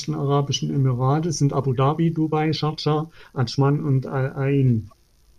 Arabischen Emirate sind Abu Dhabi, Dubai, Schardscha, Adschman und Al-Ain.